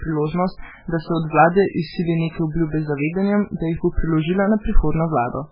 priložnost, da se od vlade izsili neke obljube z zavedanjem, da jih bo preložila na prihodnjo vlado.